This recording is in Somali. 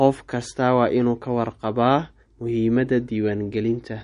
Qof kastaa waa inuu ka warqabaa muhiimada diiwangelinta.